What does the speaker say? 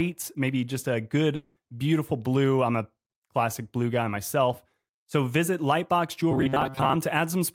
maybe just a good, beautiful blue. I'm a classic blue guy myself. So visit lightboxjewelry.com to add some